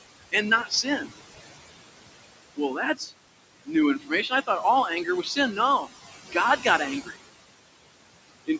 and not sin. Well, that's new information. I thought all anger was sin. No, God got angry. In